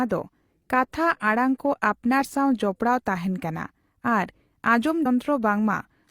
ᱫᱚ ᱠᱟᱛᱷᱟ ᱟᱲᱟᱝᱠᱚ ᱟᱯᱱᱟᱨ ᱥᱟᱣ ᱡᱚᱯᱚᱲᱟᱣ ᱛᱟᱦᱮᱸᱱ ᱠᱟᱱᱟ ᱟᱨ ᱟᱸᱜᱡᱚᱢ ᱡᱚᱱᱛᱨᱚ ᱵᱟᱝᱢᱟ